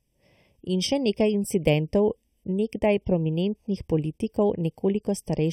In še nekaj incidentov nekdaj prominentnih politikov nekoliko